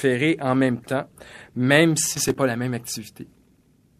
préférées en même temps, même si ce n'est pas la même activité.